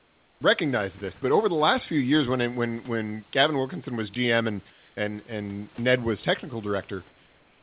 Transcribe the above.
recognize this, but over the last few years, when when when Gavin Wilkinson was GM and and and Ned was technical director,